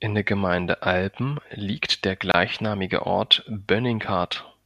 In der Gemeinde Alpen liegt der gleichnamige Ort Bönninghardt.